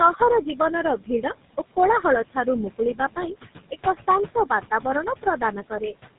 ସହର ଜୀବନର ଭିଡ଼ ଓ କୋଳାହଳ ଠାରୁ ମୁକୁଳିବା ପାଇଁ ଏକ ଶାନ୍ତ ବାତାବରଣ ପ୍ରଦାନ କରେ।